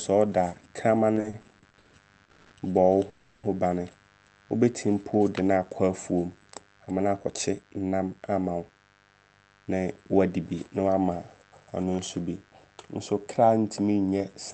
sɛ woda a kramane bɔ wo ho bane. Wobɛtim po de no akɔ afuom ma naakɔkye nam ama wo ne wadi bi ne wama ɔno nso bi. Nso kra ntimi nyɛ